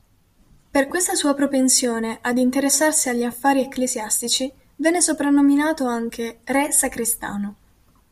Per questa sua propensione ad interessarsi agli affari ecclesiastici venne soprannominato anche "re sacrestano".